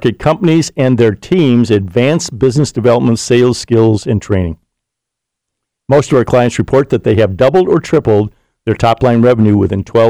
companies, and their teams advanced business development, sales skills, and training. Most of our clients report that they have doubled or tripled their top line revenue within 12